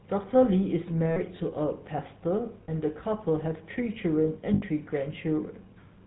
Doctor Lee is married to a pastor and the couple have three children and three grandchildren